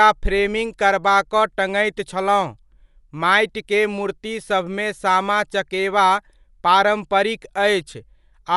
framing करबा कऽ टङैत छलहुँ, माटिके मुर्ति सभमे सामा चकेवा पारम्परिक अछि